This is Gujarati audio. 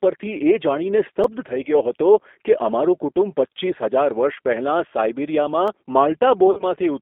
પરથી એ જાણીને સ્તબ્ધ થઈ ગયો હતો કે અમારું કુટુંબ પચ્ચીસ હજાર વર્ષ પહેલાં સાઈબિરીયામાં માલ્ટા બોયમાંથી